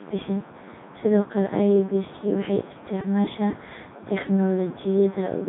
bixin. Sidoo kale IEBC waxay isticmaashaa teknoolojiyada